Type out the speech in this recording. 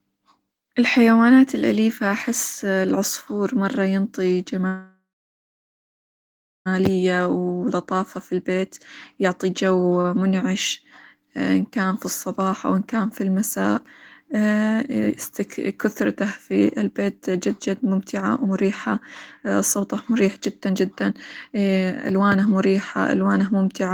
الحيوانات الأليفة أحس العصفور مرة ينطي جمالية، ولطافة في البيت، يعطي جو منعش إن كان في الصباح، أو إن كان في المساء، كثرته في البيت جد جد ممتعة، ومريحة صوته مريح جدًا جدًا ألوانه مريحة، ألوانه ممتعة